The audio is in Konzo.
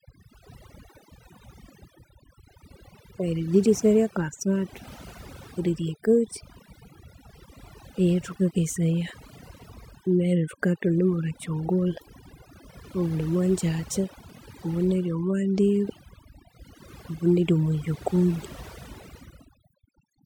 eridirisa erya kasathu lirye ekathi eyethukakeseya, naryu thukabya ithunemulicungula obuli mwanjakya obbo neryo mwadiro obwo neryo mu'jokoni.